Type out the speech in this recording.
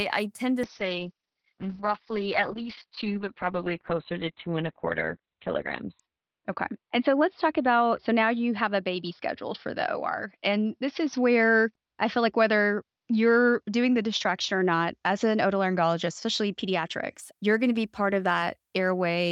I, I tend to say roughly at least two, but probably closer to two and a quarter kilograms. Okay. And so let's talk about so now you have a baby scheduled for the OR. And this is where I feel like whether you're doing the distraction or not, as an otolaryngologist, especially pediatrics, you're going to be part of that airway